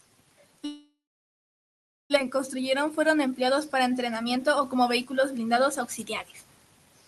se construyeron fueron empleados para entrenamiento o como vehículos blindados auxiliares.